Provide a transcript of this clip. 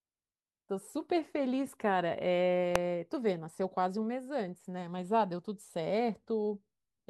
tô super feliz, cara. É, Tu vê, nasceu quase um mês antes, né? Mas ah, deu tudo certo.